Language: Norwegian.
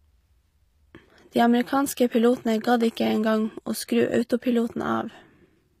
De amerikanske pilotene gadd ikke en gang å skru autopiloten av.